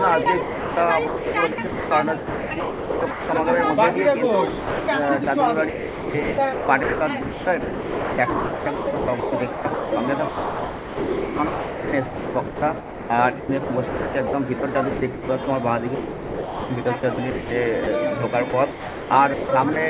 আজকে ভিডিও তোমরা অবশ্যই করে দেখেছো কারণ হচ্ছে প্রচুর লোকের সমাগমের মধ্যে দিয়ে চাঁদনি বাড়ির যে পাটাতলার তোলার দৃশ্যটা এটা কিন্তু তোমাদের আমি দেখানোর চেষ্টা করছি তোমরা অবশ্যই দেখতে থাকো সামনে থাকো প্রচুর মানুষ এখানে এসেছেন ভক্তরা আর আমি এখন বসে রয়েছি একদম ভিতর চাঁদনি দেখতেই পাচ্ছি আমার বাঁ দিকে কিন্তু রয়েছে একদম ভিতর চাঁদনির যে ঢোকার পথ আর সামনে